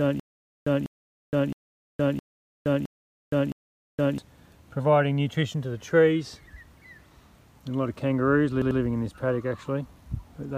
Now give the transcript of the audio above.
providing nutrition to the trees. There's a lot of kangaroos living in this paddock actually, but they